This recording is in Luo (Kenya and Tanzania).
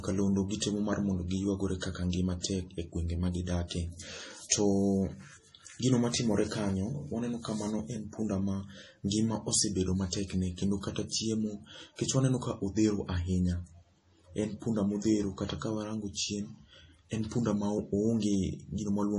nyakalondo gitemo mar mondo giywagore kaka ngima tek e gwenge ma gidake. To, gino matimore kanyo, waneno ka mano en punda ma ngima osebedo matek ne kendo kata chiemo, nikech waneno ka odhero ahinya. En punda modhero, kata kawarango chien, en punda ma oonge gino mwaluongo